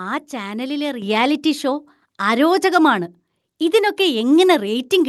ആ ചാനലിലെ reality show അരോചകമാണ്, ഇതിനൊക്കെ എങ്ങനെ റേറ്റിങ്